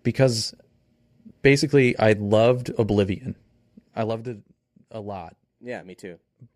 Because basically, I loved Oblivion. I loved it a lot. Yeah, me too.